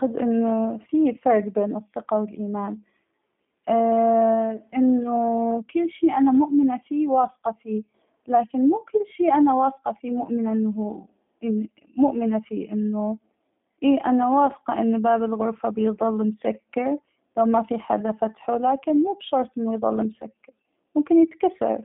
إنه فى فرق بين الثقة والإيمان ، إنه كل شى أنا مؤمنة فى واثقة فيه ، لكن مو كل شى أنا واثقة فيه مؤمنة إنه هو مؤمنة فى إنه أنا واثقة إن باب الغرفة بيضل مسكر لو ما فى حدا فتحه ، لكن مو بشرط إنه يضل مسكر، ممكن يتكسر